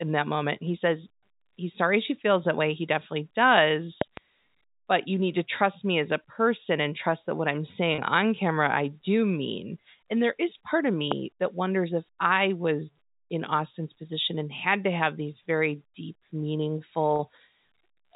in that moment. He says he's sorry she feels that way. He definitely does. But you need to trust me as a person and trust that what I'm saying on camera, I do mean. And there is part of me that wonders if I was in Austin's position and had to have these very deep, meaningful,